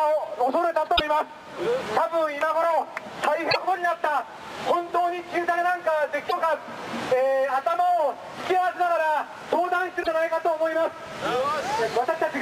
恐れたといます多分今頃大変ことになった本当に救済なんかでうか、えー、頭を突き合わせながら相談すじゃないかと思います私たち